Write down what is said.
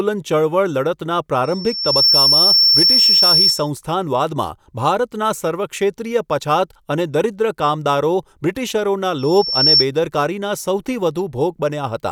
ચળવળ લડતના પ્રારંભિક તબક્કામાં બ્રિટીશશાહી સંસ્થાનવાદમાં ભારતના સર્વક્ષેત્રીય પછાત અને દરીદ્ર કામદારો બ્રિટીશરોના લોભ અને બેદરકારીના સૌથી વધુ ભોગ બન્યા હતા.